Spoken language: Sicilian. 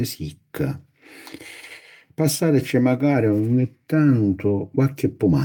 sicca, passàrici macari ogni tantu qualchi